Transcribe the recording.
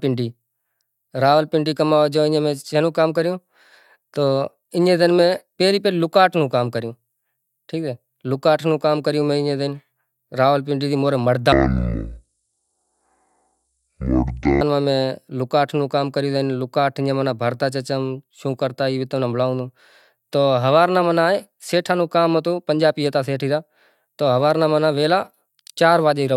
صحیح